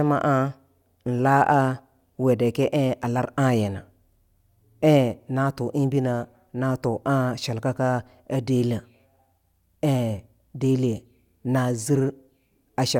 shimaa en laa we da kie ahye a kar ahyina en na thuenbineh nathu ah shilkaka a deleh en deleh na zir a